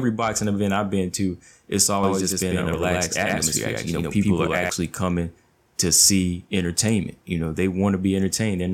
boxing event I've been to, it's always just been a relaxed atmosphere. Actually, you know, people are actually coming to see entertainment. You know, they want to be entertained. They're